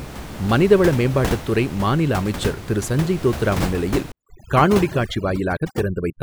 மனிதவள மேம்பாட்டுத் துறை மாநில அமைச்சர் திரு சஞ்சய் தோத்ரே முன்னிலையில் காணொளிக் காட்சி வாயிலாக திறந்து வைத்தார்.